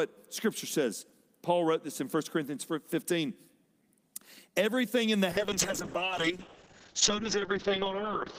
what Scripture says. Paul wrote this in 1 Corinthians 15. Everything in the heavens has a body, so does everything on earth.